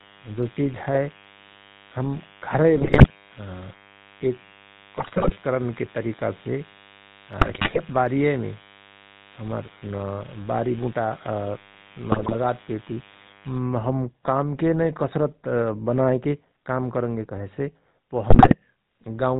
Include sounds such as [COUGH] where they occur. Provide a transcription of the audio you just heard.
जो चिझ हय घरैमे एक कसरत करनके तरिकासे [HESITATION] खेतवारीअयमे हम [HESITATION] बारी बुटा [HESITATION] लगात पेती [HESITATION] हम कामकेनै कसरत बनाएके काम करंगे कहेसे बो हमय